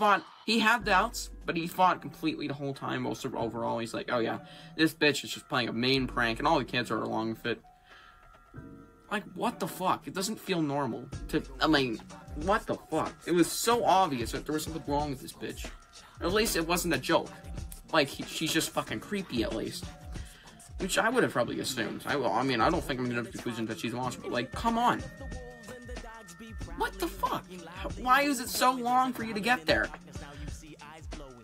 fought. he had doubts, but he fought completely the whole time. Most of overall, he's like, oh yeah, this bitch is just playing a main prank, and all the kids are along with it. Like, what the fuck? It doesn't feel normal to, I mean, what the fuck? It was so obvious that there was something wrong with this bitch. at least it wasn't a joke. Like, he, she's just fucking creepy, at least. Which I would have probably assumed. I, I mean, I don't think I'm gonna have conclusions that she's lost, but like, come on. What the fuck? Why is it so long for you to get there?